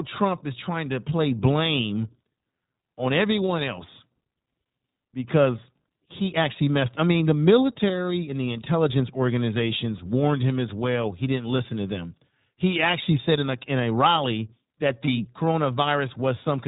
Trump is trying to play blame on everyone else because he actually messed. I mean, the military and the intelligence organizations warned him as well. He didn't listen to them. He actually said in a, in a rally that the coronavirus was some